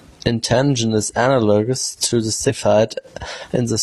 Intension is analogous to the signified in the